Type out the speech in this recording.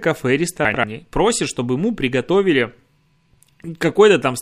кафе, ресторане, просит, чтобы ему приготовили какой-то там